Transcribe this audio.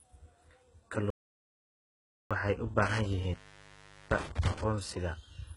waxay u aqoonsiga